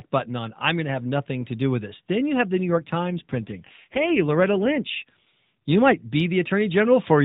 button on, I'm going to have nothing to do with this. Then you have the New York Times printing, Hey, Loretta Lynch. You might be the attorney general for